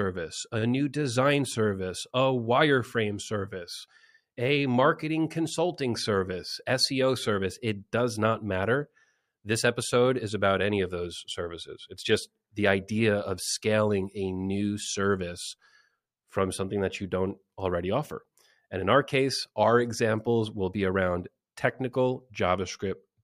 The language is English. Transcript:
service, a new design service, a wireframe service, a marketing consulting service, SEO service. It does not matter. This episode is about any of those services. It's just the idea of scaling a new service from something that you don't already offer. And in our case, our examples will be around technical JavaScript